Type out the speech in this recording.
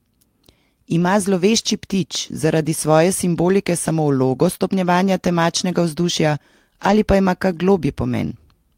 Ima zlovešči ptič zaradi svoje simbolike samo vlogo stopnjevanja temačnega vzdušja, ali pa ima kak globlji pomen?